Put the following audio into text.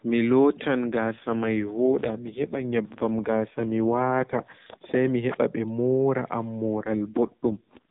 To awatan kalimaaji se sirruma ataɓɓitina awati ɓe lamɓaaji ɓe alfaɓetji aa hautaɓo juuta ta awada sedda